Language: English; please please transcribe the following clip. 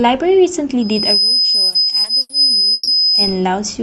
library recently did a roadshow on Adeline Ooi and Lau Siew